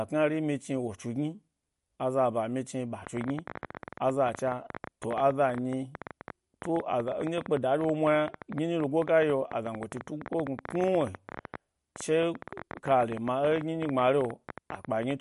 knari nyichni wo tsu gni aza ɓa mychni ɓa tsu gni, azacha, lo aza nyi, tse azo nɗye kpata nɗye wo mwa yna gninyi liyo ga yeo, azangoli gnu tnu wni che kare ma egni nyi gbma ri’o akpa’gni